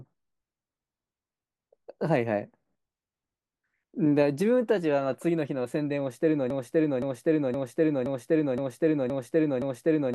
ん。はいはい。んで自分たちはまあ次の日の宣伝をしてるの